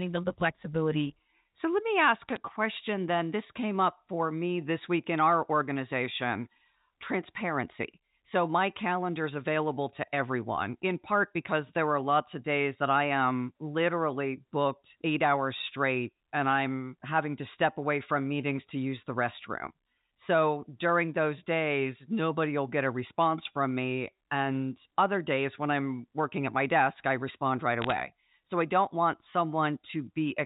them the flexibility so let me ask a question then. This came up for me this week in our organization transparency. So my calendar is available to everyone, in part because there are lots of days that I am literally booked eight hours straight and I'm having to step away from meetings to use the restroom. So during those days, nobody will get a response from me. And other days when I'm working at my desk, I respond right away. So I don't want someone to be